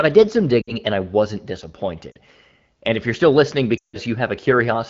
I did some digging and I wasn't disappointed. And if you're still listening because you have a curiosity